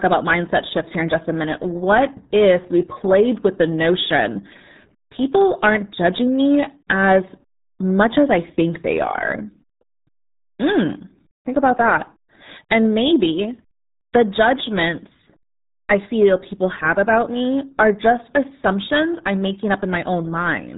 about mindset shifts here in just a minute, what if we played with the notion people aren't judging me as much as I think they are? Mm. Think about that. And maybe the judgments I feel people have about me are just assumptions I'm making up in my own mind.